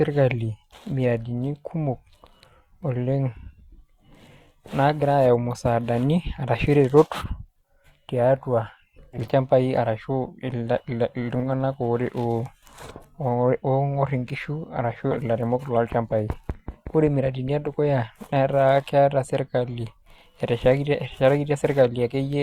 serkali muradini kumok oleng', naakira aayau musaadani arashu iretot, tiatua ilchambai arashu iltunganak ooingor inkishu arashu ilairemok lolchambai. Wore muradini edukuya netaa keeta serkali, eteshetakitia serkali akeyie